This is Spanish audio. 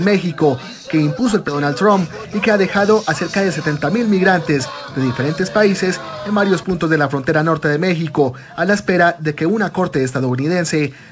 México, que impuso el Donald Trump y que ha dejado a cerca de 70.000 migrantes de diferentes países en varios puntos de la frontera norte de México, a la espera de que una corte estadounidense